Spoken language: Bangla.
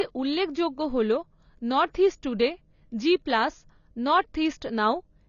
উল্লেখযোগ্য হল north east today, Zee plus, northeast নাউ,